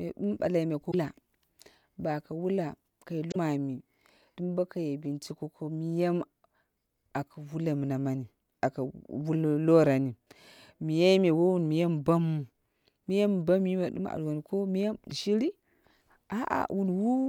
dim ɓalai mo ko wula, baka wula kai lomami. Dum boko ye bincike ko miya mi aka wula mina mami. Aka wul lorani. Miyai me wowun miya mi bamwu, miya mi bam me shin, a'a wun wuwu